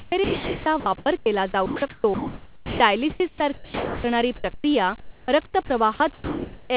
ॲफेरेसिसचा वापर केला जाऊ शकतो, ही डायलिसिससारखी भासणारी प्रक्रिया रक्तप्रवाहातून